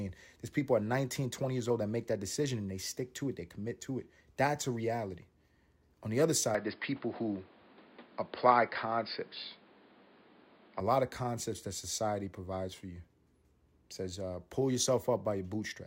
being. There's people at 19, 20 years old that make that decision and they stick to it. They commit to it. That's a reality. On the other side, there's people who apply concepts, a lot of concepts that society provides for you says, uh, pull yourself up by your bootstraps.